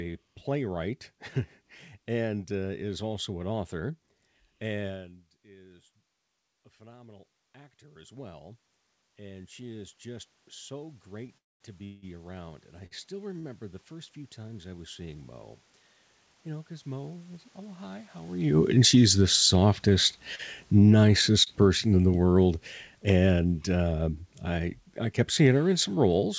a playwright and uh, is also an author and is a phenomenal actor as well and she is just so great to be around. And I still remember the first few times I was seeing Mo, you know, because Mo is, oh, hi, how are you? And she's the softest, nicest person in the world. And uh, I, I kept seeing her in some roles,